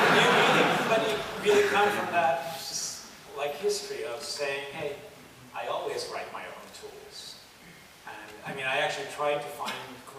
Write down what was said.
really, but you really come from that just like history of saying, hey, I always write my own tools. And I mean, I actually tried to find